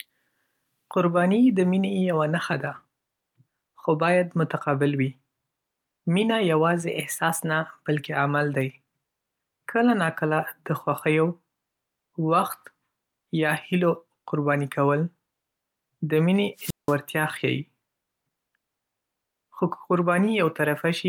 قرباني د مینې یوه نښه ده، خو باید متقابل وي. مینه یوازې احساس نه، بلکې عمل دی. کله ناکله د خوښیو، وخت یا هیلو قرباني کول د مینې ژورتیا ښيي. خو که قرباني یو طرفه شي،